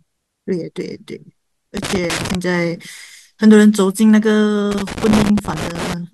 对对对，而且现在很多人走进那个婚姻，反而